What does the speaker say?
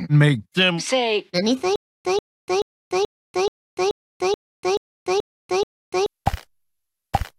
make them say anything